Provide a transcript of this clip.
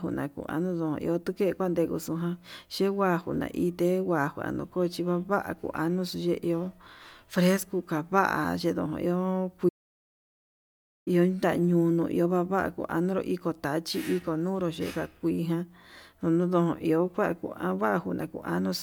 kunakuatu tu iho kuaneduxu ján xhikua kuna ite'e tengua njuanu kochijan kua kuanuu chu he iho, fresco kava'a yedon n iho iho ta ñunuu iho vava'a kuanduru iko tachí iko nuru xhika kuii ña nodon iho kua, kuavaju nukuanu